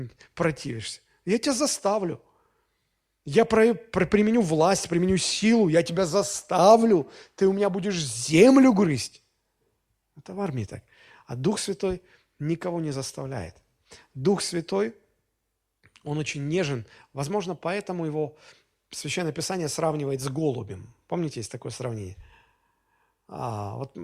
противишься? Я тебя заставлю. Я про, про, применю власть, применю силу, я тебя заставлю. Ты у меня будешь землю грызть. Это в армии так. А Дух Святой никого не заставляет. Дух Святой, он очень нежен. Возможно, поэтому его Священное Писание сравнивает с голубем. Помните, есть такое сравнение? А, вот